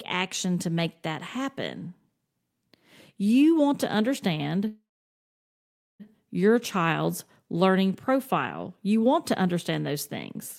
action to make that happen. You want to understand your child's learning profile. You want to understand those things.